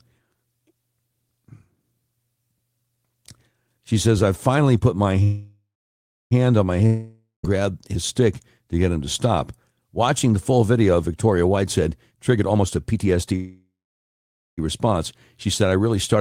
She says, I finally put my hand on my head grab his stick to get him to stop. Watching the full video, Victoria White said, triggered almost a PTSD response. She said, I really started